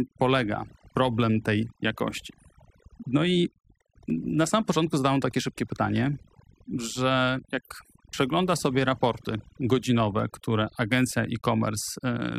polega problem tej jakości. No i na samym początku zadałem takie szybkie pytanie, że jak przegląda sobie raporty godzinowe, które agencja e-commerce e,